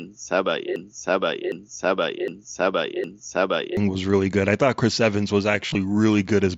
How about you? acting was really good. I thought Chris Evans was actually really good as